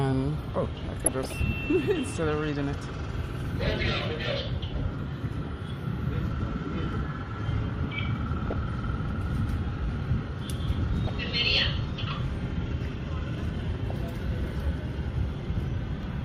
And, oh, I could just, instead of reading it.